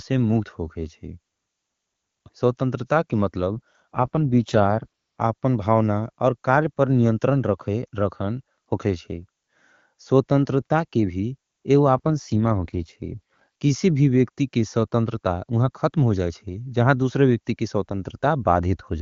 से मुग्ध होगे जे। स्वतन्त्रता के मतलब आपन विचार, आपन भावना और कार्य पर नियंत्रन रखन होगे जे। स्वतन्त्रता के भी एवा आपन सीमा होगे जे। किसी भी वेक्ति के स्वतन्त्रता उहां खत्म हो जाएँ जहां दूसरे वेक्ति के स्वतन्त्रता बाधित हो